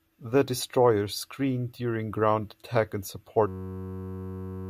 The destroyer screened during ground attack and support April